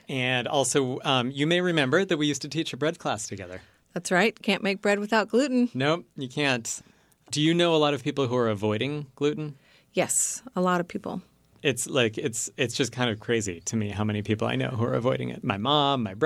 And also, um, you may remember that we used to teach a bread class together. That's right. Can't make bread without gluten. Nope, you can't. Do you know a lot of people who are avoiding gluten? Yes, a lot of people. It's like it's it's just kind of crazy to me how many people I know who are avoiding it. My mom, my